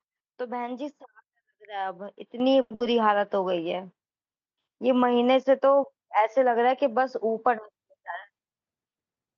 तो बहन जी सांस लग रहा है अब इतनी बुरी हालत हो गई है ये महीने से तो ऐसे लग रहा है कि बस ऊपर ना चले जाए।